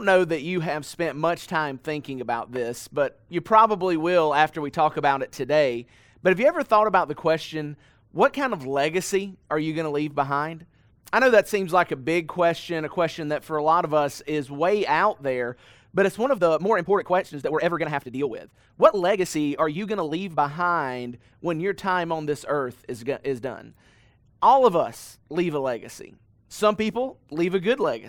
know that you have spent much time thinking about this, but you probably will after we talk about it today. But have you ever thought about the question, what kind of legacy are you going to leave behind? I know that seems like a big question, a question that for a lot of us is way out there, but it's one of the more important questions that we're ever going to have to deal with. What legacy are you going to leave behind when your time on this earth is, is done? All of us leave a legacy some people leave a good legacy,